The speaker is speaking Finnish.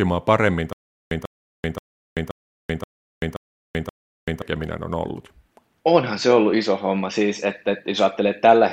paremmin tekeminen on ollut? Onhan se ollut iso homma, siis että, että jos ajattelee tällä